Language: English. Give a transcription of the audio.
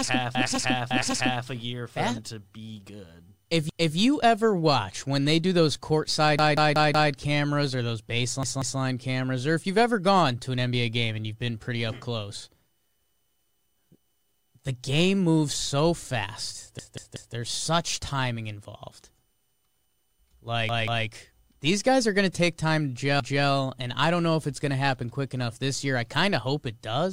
half a year for that, them to be good. If you ever watch when they do those courtside cameras or those baseline cameras, or if you've ever gone to an NBA game and you've been pretty up close the game moves so fast. There's such timing involved. Like these guys are going to take time to gel, and I don't know if it's going to happen quick enough this year. I kind of hope it does